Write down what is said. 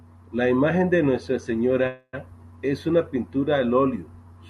La Imagen de Nuestra Señora es una pintura al óleo